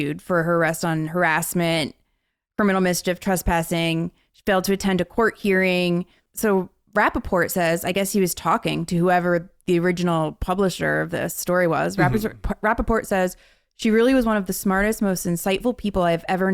for her arrest on harassment, criminal mischief, trespassing. She failed to attend a court hearing. So Rapaport says, I guess he was talking to whoever the original publisher of this story was. Mm-hmm. Rapaport says, she really was one of the smartest, most insightful people I have ever